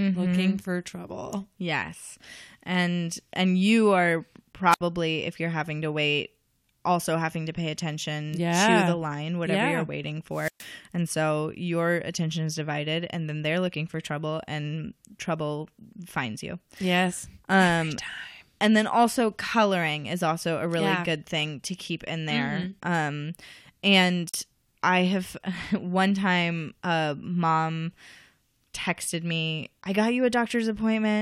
mm-hmm. looking for trouble. Yes. And and you are probably if you're having to wait also having to pay attention yeah. to the line, whatever yeah. you're waiting And so your attention is divided and then they're looking for trouble and trouble finds you. Yes. Um and then also coloring is also a really yeah. good thing to keep in there. Mm-hmm. Um and I have one time a uh, mom texted me, I got you a doctor's appointment